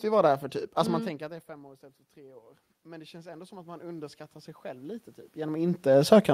ju vara därför typ. Alltså mm. man tänker att det är fem år istället för tre år. Men det känns ändå som att man underskattar sig själv lite typ, genom att inte söka